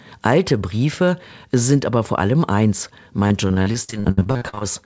Alte Briefe sind aber vor allem eins, meint Journalistin Anne Backhaus,